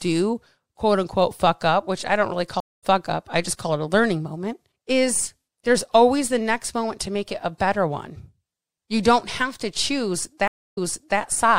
do quote unquote fuck up, which I don't really call fuck up, I just call it a learning moment, is there's always the next moment to make it a better one. You don't have to choose that side